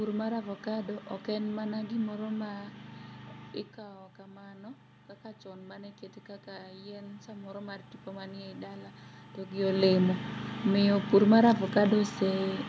pur mar avokado oken mana gimoro ma ikao kamano kaka chon manikete kaka yien samoro mar tipo manie dala to gi olemo. Omiyo pur mar avokado osedhi